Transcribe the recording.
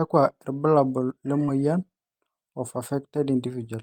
kakua irbulabol le moyian e of affected individuals.